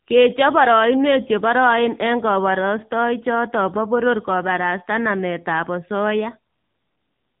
Kechop boroinwek che boroen eng koborostoichoto bo poror kobarastaa nametab osoya